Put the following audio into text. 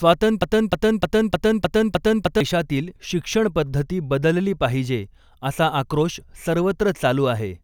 स्वातंत्र्यपूर्वकाला देशातील शिक्षणपद्धती बदलली पाहिजे असा आक्रोश सर्वत्र चालू आहे.